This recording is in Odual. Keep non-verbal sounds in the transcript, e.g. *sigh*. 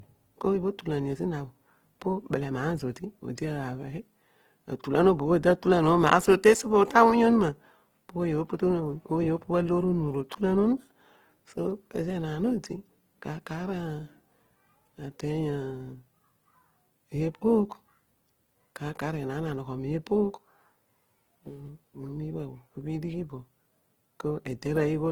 ooy bho otulan io zina bho beraan zodi odi atulan obo bho odi ta talan obho mar sho ta wuny onuma po ooy po to onuma omina otulan onuma ta aloor onuna omina otulan onuma. pezo enaan odi kar kar ateeny *hesitation* opogh kar kar enaan anogho meepogh omeedi idighi keede arooy ighol